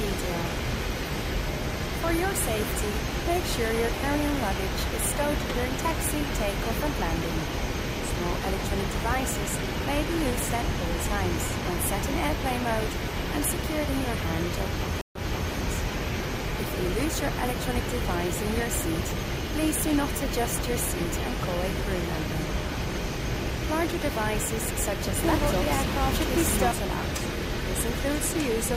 detail. For your safety, make sure your carry-on luggage is stowed during taxi, takeoff and landing personal electronic devices may be used at all times when set in airplane mode and secured in your hand or pocket. If you lose your electronic device in your seat, please do not adjust your seat and call a crew member. Larger devices such as laptops should be stopped allowed. This includes the use of